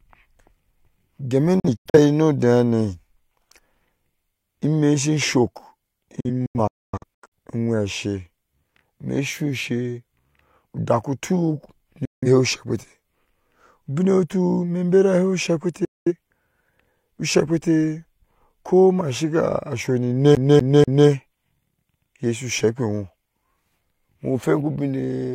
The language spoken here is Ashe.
Gemi ni icei ni odɛɛ hane ime shin shɔɔk imanak uŋweshe, me inshu ushe udaku tuk ni ihea ushek peteh ubineye shu tuk ime inbera a hei ushekptah, ushekpeteh. koma shika a sho nine iye ashu shekpeno no hwennu ubineye